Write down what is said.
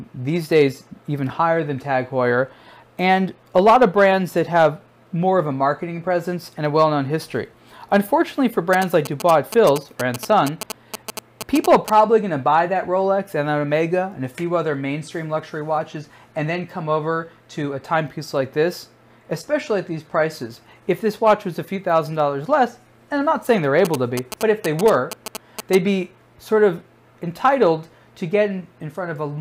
these days even higher than Tag Heuer, and a lot of brands that have more of a marketing presence and a well-known history. Unfortunately for brands like DuBois fils or Anson, people are probably going to buy that Rolex and that Omega and a few other mainstream luxury watches and then come over to a timepiece like this, especially at these prices. If this watch was a few thousand dollars less, and I'm not saying they're able to be, but if they were, they'd be sort of entitled to get in, front of a